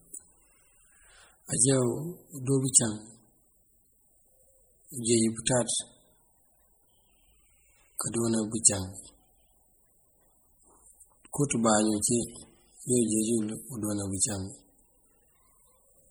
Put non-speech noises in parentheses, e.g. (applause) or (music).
ajá udoo bëncang unjeej pënţaţ kandoona bëncang. Kooţibañu cí (unintelligible) ajá unjeej uwul kandoona bëncang.